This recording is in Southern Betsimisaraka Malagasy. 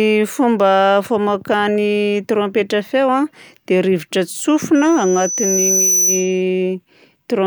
Ny fomba famoakan'ny trompetra feo a dia rivotra tsofina agnatin'igny